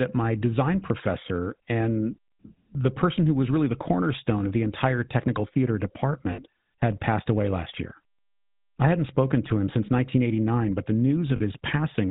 that my design professor and the person who was really the cornerstone of the entire technical theater department had passed away last year. I hadn't spoken to him since 1989, but the news of his passing